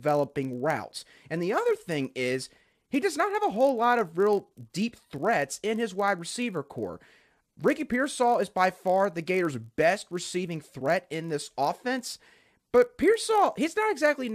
developing routes. And the other thing is, he does not have a whole lot of real deep threats in his wide receiver core. Ricky Pearsall is by far the Gators' best receiving threat in this offense. But Pearsall, he's not exactly